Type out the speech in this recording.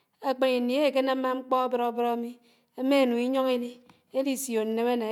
íní éké námá mkpó ábóró mí. émànùñ íyóñó ílí. élisiò ñnemé ná